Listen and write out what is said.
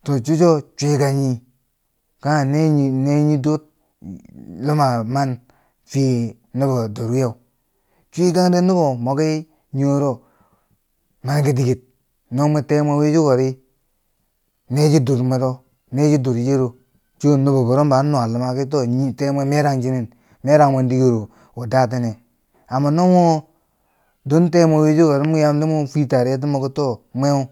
to cho chuwo cwika nii kanghe ne nii ne nii dur luma man fiye nubo dur wiyeu, chuwekande nubo moki nii wuro manki diker, no mwe temwe wi chiko ri, ne ki dur mwero, ne chi dur chiyero chiye nubom burom bo a nuwa luma ki temwe merang chinen merang mwen dikero datenneu amma no mo don temwe wi chiko ri mo yam mo fwi taryetiri muki to mweu.